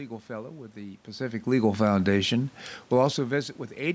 legal fellow with the Pacific Legal Foundation. We'll also visit with Adrian